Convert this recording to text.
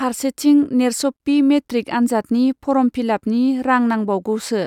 फार्सेथिं नेर्सोपपि मेट्रिक आनजातनि फरम फिलापनि रां नांबावगौसो.